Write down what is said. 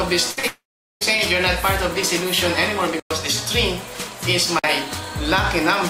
of this trick. say, you're not part of this illusion anymore because this 3 is my lucky number